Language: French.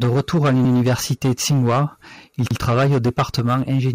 De retour à l'université Tsinghua, il travaille au département ingénierie